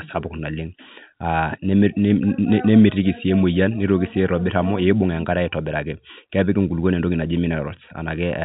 sapuk naleng , aa nemitiki sii emwoyian , nitoki sii aitobir amu ibung enkare aitobiraki . Kepik inkulukuok entoki naji nutrients